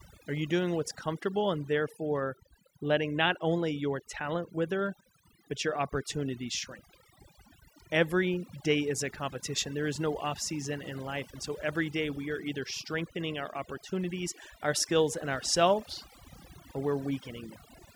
are you doing what's comfortable and therefore letting not only your talent wither, but your opportunities shrink? every day is a competition. There is no off season in life. And so every day we are either strengthening our opportunities, our skills, and ourselves, or we're weakening them.